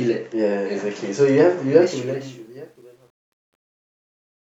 ya exactly so you have you have to learn you have to learn how to take care of yourself first